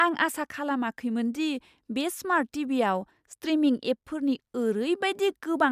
आं आसा खालामाखैमोन दि बे स्मार्ट टीवीआव स्ट्रीमिंग एपफोरनि ओरैबायदि गोबां